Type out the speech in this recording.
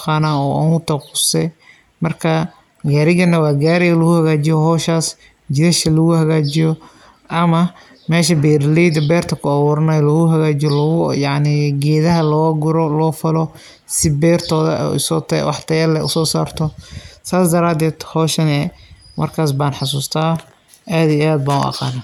ba uu xasuusta aad iyo aad ban uu aqana.